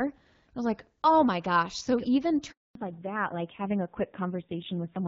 I was like, oh my gosh. So even terms like that, like having a quick conversation with someone